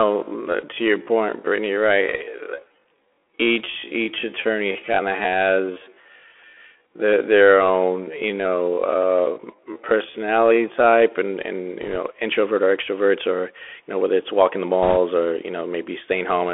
know to your point, Brittany, right? Each each attorney kind of has their, their own you know uh, personality type and and you know introvert or extroverts or you know whether it's walking the malls or you know maybe staying home and